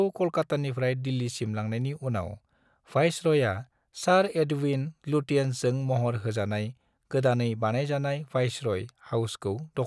कलकत्तानिफ्राइ दिल्लिसिम लांनायनि उनाव, वायसरायआ सार एडविन लुटियन्सजों महर होजानाय गोदानै बानायजानाय वायसराय हाउसखौ